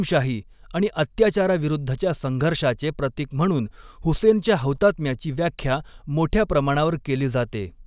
जुलूमशाही आणि अत्याचाराविरुद्धच्या संघर्षाचे प्रतीक म्हणून, हुसेनच्या हौतात्म्याची व्याख्या मोठ्या प्रमाणावर केली जाते.